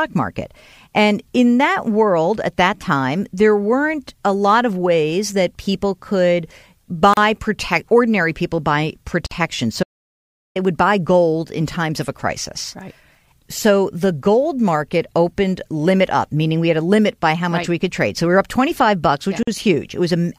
market. And in that world at that time there weren't a lot of ways that people could buy protect ordinary people buy protection. So they would buy gold in times of a crisis. Right. So the gold market opened limit up, meaning we had a limit by how much right. we could trade. So we were up 25 bucks, which yeah. was huge. It was a,